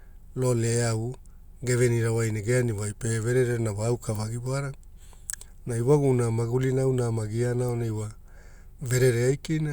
lole au gevenira wai ne gega niwai pe vererena aukavagi wara. Na ewaguna mauli auna amagiana wa verere aikina